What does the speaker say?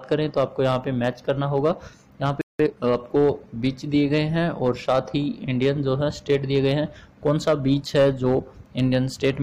करें तो आपको यहाँ पे मैच करना होगा यहाँ पे आपको बीच दिए गए हैं और साथ ही इंडियन जो है स्टेट दिए गए हैं कौन सा बीच है जो इंडियन स्टेट